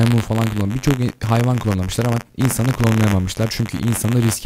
maymun falan klon, birçok hayvan klonlamışlar ama insanı klonlayamamışlar. Çünkü insanı riske